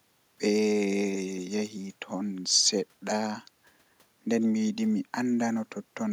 be yahi ton sedda nden mi yidi mi anda no totton